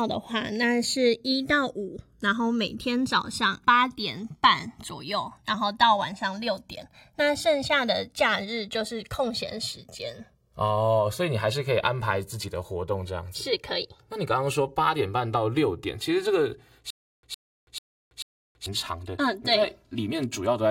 的话，那是一到五，然后每天早上八点半左右，然后到晚上六点，那剩下的假日就是空闲时间。哦，所以你还是可以安排自己的活动这样子，是可以。那你刚刚说八点半到六点，其实这个上蛮长的。嗯，对。里面主要都在